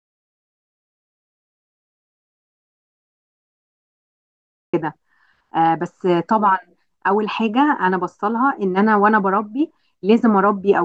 التربية وكده آه، بس طبعا اول حاجه انا بصلها ان انا وانا بربي لازم اربي